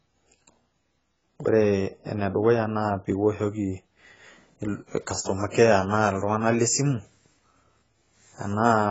ore ene dukuya naa pii wuoshoki customer care naa iltung'anak lesimu ,